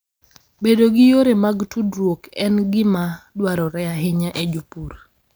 Bedo gi yore mag tudruok en gima dwarore ahinya ne jopur.